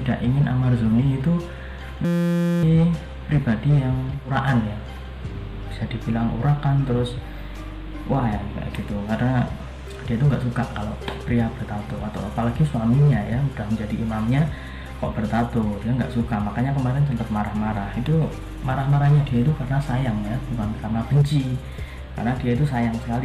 tidak ingin Amar Zumi itu menjadi pribadi yang uraan ya bisa dibilang urakan terus wah ya kayak gitu karena dia itu nggak suka kalau pria bertato atau apalagi suaminya ya udah menjadi imamnya kok bertato dia nggak suka makanya kemarin sempat marah-marah itu marah-marahnya dia itu karena sayang ya bukan karena benci karena dia itu sayang sekali